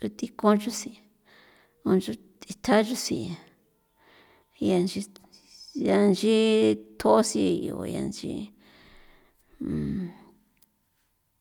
thi kuan nchusen yaa nchii thjonsi o yaa nchi yaa nchi thjusin uanchin.